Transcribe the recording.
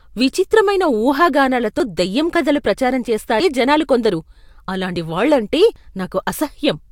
విచిత్రమైన ఊహాగానాలతో దయ్యం కథలు ప్రచారం చేస్తారే జనాలు కొందరు. అలాంటివాళ్ళంటే నాకు అసహ్యం.